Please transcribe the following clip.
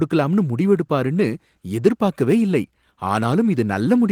கொடுக்கலாம்னு முடிவு எடுப்பாருன்னு எதிர்பாக்கவே இல்லை, ஆனாலும் இது நல்ல